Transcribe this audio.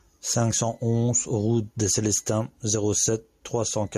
cinq cent onze route des Célestins, zéro sept, trois cent